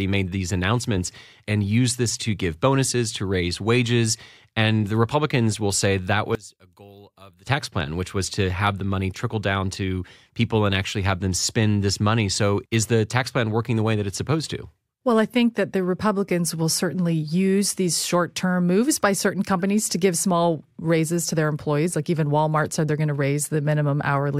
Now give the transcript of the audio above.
made these announcements and use this to give bonuses, to raise wages. And the Republicans will say that was a goal of the tax plan, which was to have the money trickle down to people and actually have them spend this money. So, is the tax plan working the way that it's supposed to? Well, I think that the Republicans will certainly use these short term moves by certain companies to give small raises to their employees. Like even Walmart said they're going to raise the minimum hourly